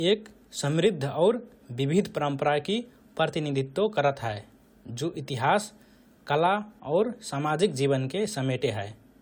एक समृद्ध और विविध परम्पराकि प्रतिनिधित्व करत हए, जो इतिहास, कला और सामाजिक जीवनके समेटे हए ।